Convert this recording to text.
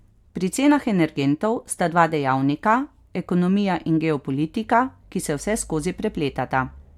Pri cenah energentov sta dva dejavnika, ekonomija in geopolitika, ki se vseskozi prepletata.